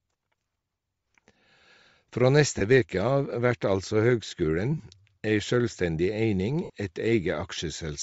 Frå neste veke av vert altså høgskulen ei sjølvstendig eining , eit eige aksjeselskap